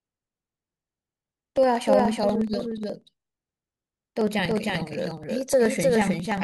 对啊，小笼包是热的，豆浆也可以用热的。诶，这个选项还